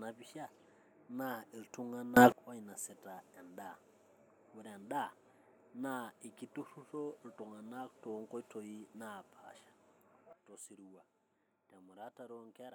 pisha naa iltung'anak oinosita endaa ore endaa naa ekiturruro iltung'anak toonkoitoi naapasha tosirua temuratare oonkera